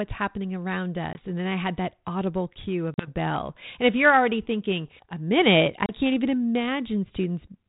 what's happening around us. And then I had that audible cue of bell. And if you're already thinking, a minute, I can't even imagine students